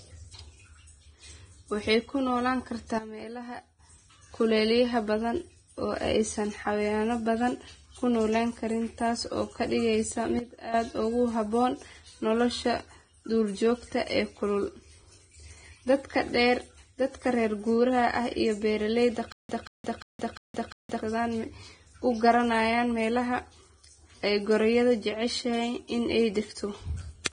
waxay ku noolaan kartaa meelaha kulaylaha badan oo aysan xayawaanno badan ku noolaan karin taas oo ka dhigaysa mid aad ugu habboon nolosha duurjoogta ee kulul. Dadka reer guuraaga ah iyo beeraleyda u garanayaan meelaha ay goraydu jeceshahay in ay degto.